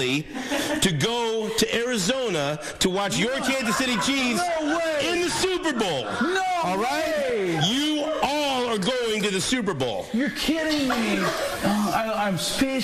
to go to Arizona to watch no. your Kansas City Chiefs no in the Super Bowl. No All right? Way. You all are going to the Super Bowl. You're kidding me. Oh, I, am